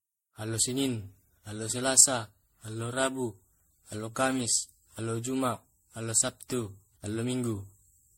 Alo senin, alo selasa, alo rabu, alo kamis, alo juma, alo sabtu, alo minggu.